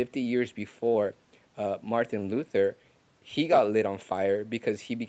50 years before uh, Martin Luther, he got lit on fire because he began